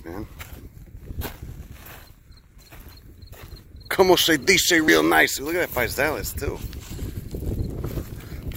man. Como se dice real nice. Look at that Physalis, too.